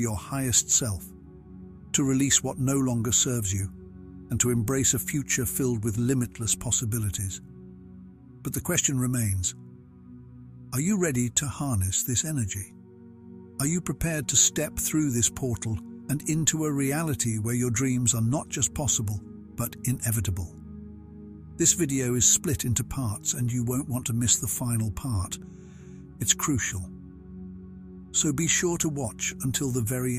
your highest self, to release what no longer serves you, and to embrace a future filled with limitless possibilities. But the question remains, are you ready to harness this energy? Are you prepared to step through this portal and into a reality where your dreams are not just possible, but inevitable? This video is split into parts and you won't want to miss the final part. It's crucial. So be sure to watch until the very